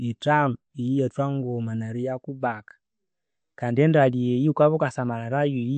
ithano iyo iyathwa nguma neryo iya kubaka kandi endali enyi ghukabya ghukasamalira